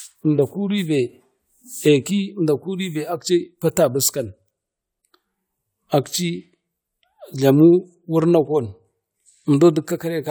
əmda kuribe akki ənda kuribe akci eeki tabiskan, akci jlamu wurnakon umdo dukka kare